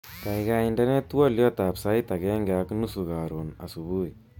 Kaikai indenee twoliotab sait agenge ak nusu karon subui